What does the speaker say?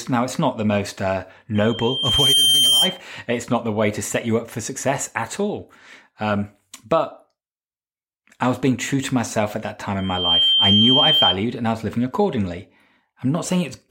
now it's not the most uh, noble of ways of living a life. It's not the way to set you up for success at all. Um, but I was being true to myself at that time in my life. I knew what I valued and I was living accordingly. I'm not saying it's